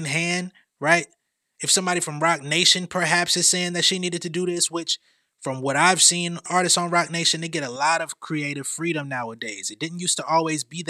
hand, right? if somebody from Roc Nation perhaps is saying that she needed to do this, which from what I've seen, artists on Roc Nation, they get a lot of creative freedom nowadays. It didn't used to always be